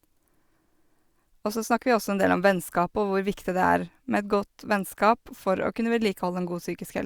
Og så snakker vi også en del om vennskap og hvor viktig det er med et godt vennskap for å kunne vedlikeholde en god psykisk